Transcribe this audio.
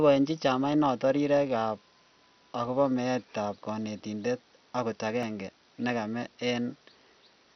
chamainoto rirek akobo meetab konetin akot agenge nekame eng